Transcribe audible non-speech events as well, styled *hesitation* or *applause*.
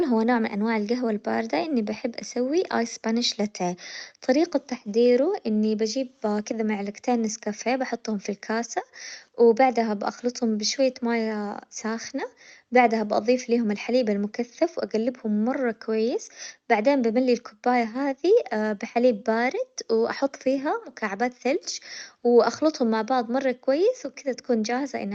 هو نوع من أنواع القهوة الباردة إني بحب أسوي آي سيانش لاتيه، طريقة تحضيره إني بجيب *hesitation* كذا معلقتين نسكافيه بحطهم في الكاسة وبعدها بخلطهم بشوية ماية ساخنة، بعدها بأظيف عليهم الحليب المكثف وأقلبهم مرة كويس، بعدين بملي الكوباية هذي *hesitation* بحليب بارد وأحط فيها مكعبات ثلج وأخلطهم مع بعظ مرة كويس، وكذا تكون جاهزة إنها